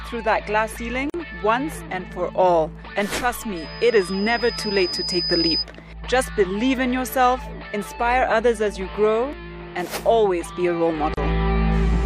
through that glass ceiling once and for all. And trust me, it is never too late to take the leap. Just believe in yourself, inspire others as you grow, and always be a role model.